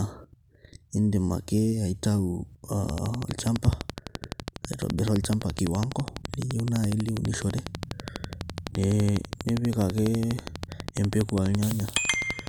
idim ake aitau ah olchamba, aitobir olchamba kiwango, niyieu nai niunishore, eh nipik ake empeku ornyanya,